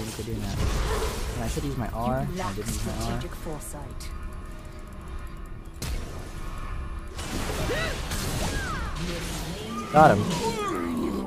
need to quit doing that. And I should use my R. You lack I didn't use my strategic R. foresight. Got him.